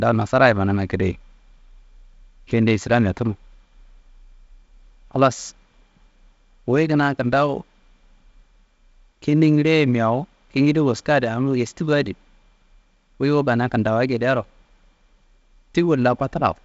Kintawu nasara manangu kidaye kende islamya tunu halas wuyi kina kintawu kende ngiliye mewu kingida wuska adi ngesti ba di wuyi wukanayi kintawa gedearo ti wola kintawaá ngedaro ti wola kotulawo